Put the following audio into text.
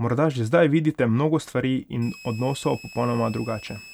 Morda že zdaj vidite mnogo stvari in odnosov popolnoma drugače ...